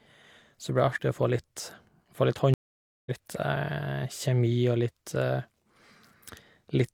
Så det blir artig å få litt få litt litt kjemi og litt